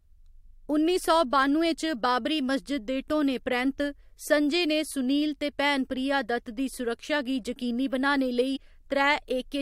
उन्नी सौ बानुए च बाबरी मस्जिद दे ढ्हौने परैंत्त, संजय ने सुनील ते भैन प्रिया दत्त दी सुरक्षा गी यकीनी बनाने लेई त्रै ए.के.